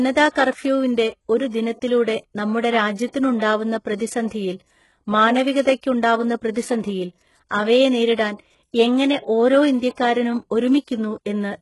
ജനതാ കര്‍ഫ്യൂവിന്റെ ഒരു ദിനത്തിലൂടെ നമ്മുടെ രാജ്യത്തിന് ഉണ്ടാവുന്ന പ്രതിസന്ധിയില്‍, മാനവികതയ്ക്ക് ഉണ്ടാവുന്ന പ്രതിസന്ധിയില്‍, അവയെ നേരിടാന്‍ എങ്ങനെ ഓരോ ഇന്ത്യക്കാരനും ഒരുമിക്കുന്നു എന്നു